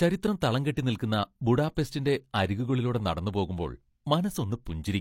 ചരിത്രം തളംകെട്ടി നിൽക്കുന്ന ബുഡാപെസ്റ്റിൻ്റെ അരികുകളിലൂടെ നടന്നുപോകുമ്പോൾ മനസ്സൊന്ന് പുഞ്ചിരിക്കും.